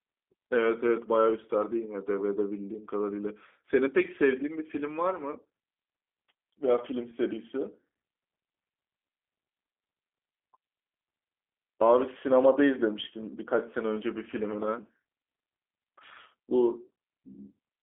Evet evet bayağı üstlerde IMDb'de bildiğim kadarıyla. Senin pek sevdiğin bir film var mı? Veya film serisi? Abi sinemada izlemiştim birkaç sene önce bir filmini. Bu